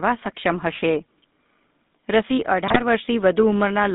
કરવા સક્ષમ હશે રસી અઢાર વર્ષથી વધુ ઉંમરના